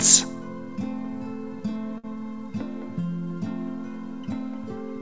Witz.